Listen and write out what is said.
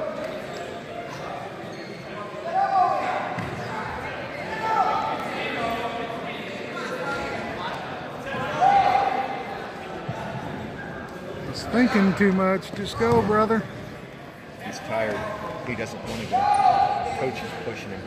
thinking too much. Just go, brother. He's tired. He doesn't want to go. Coach is pushing him.